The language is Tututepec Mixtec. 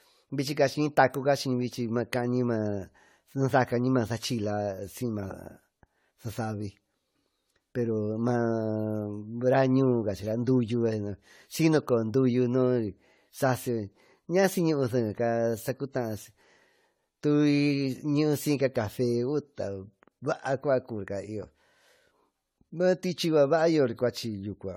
cachy ñy tacuacaañy ñasa cañy saachila siy sasavi pero ma raa ñuú cachyra duyu cachyimara ña sy ñuu seeca sacutaa tuñi yra syica cafe vaá cua cucby maatichy